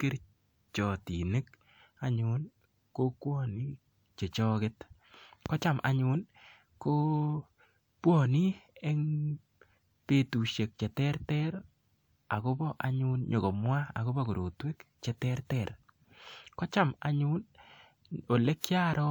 chepkerichinik kokwoni kotam anyun bwone en bestusiek cheterter akomwa anyun akobo tukuk cheterter kotam anyun ole kiaro